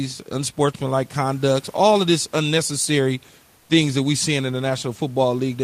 unsportsmanlike conducts, all of this unnecessary things that we see in the National Football League that